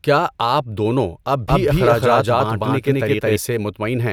کیا آپ دونوں اب بھی اخراجات بانٹنے کے طریقے سے مطمئن ہیں؟